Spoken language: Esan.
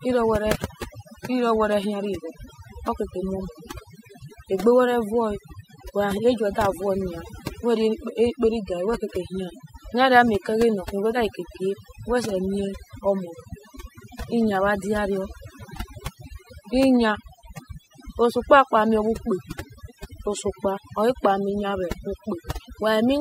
ero we meravo okike mimu ra ageu wervoa wehigewenvoin aniparigaeiwekehiro naramikege nohi wenakake weseyemiomovo iyan madiaro iyan osupapa amiaka osupa oapamiyan ura